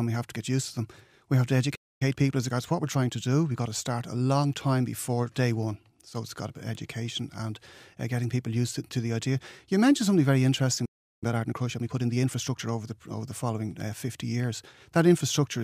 and we have to get used to them. We have to educate people as regards what we're trying to do. We've got to start a long time before day one. So it's got about education and uh, getting people used to, to, the idea. You mentioned something very interesting about Arden Crush, and we put in the infrastructure over the over the following uh, 50 years. That infrastructure